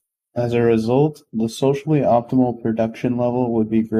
As a result, the socially optimal production level would be